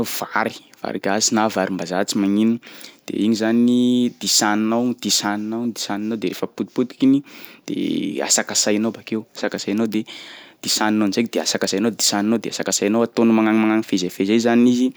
vary, vary gasy na varim-bazaha tsy magnino de igny zany disaninao igny, disaninao igny, disaninao de rehefa potipotiky igny de asakasainao bakeo asakakasainao de disaninao ndraiky de asakasainao, disaninao de asakasainao ataonao magnagny magnagny fezay fezay zany izy